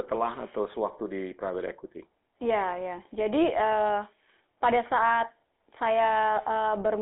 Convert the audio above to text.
Setelah atau sewaktu di private equity? Iya, ya. Jadi uh, pada saat saya uh,